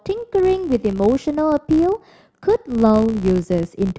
tinkering with emotional appeal could lull users into